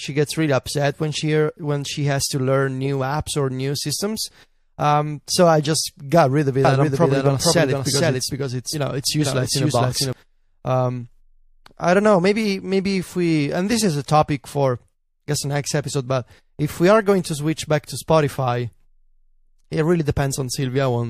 she gets really upset when she when she has to learn new apps or new systems um, so I just got rid of it, and I'm probably gonna sell it because it's you know it's useless in a box. Um, I don't know. Maybe maybe if we and this is a topic for I guess the next episode, but if we are going to switch back to Spotify, it really depends on Silvia what